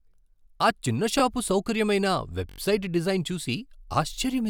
ఆ చిన్నషాపు సౌకర్యమైన వెబ్సైట్ డిజైన్ చూసి ఆశ్చర్యమేసింది.